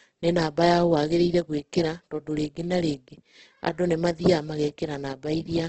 nĩ namba ya ũ wagĩrĩire gwĩkĩra. Tondũ rĩngĩ na rĩngĩ, andũ nĩmathiaga magekĩra namba iria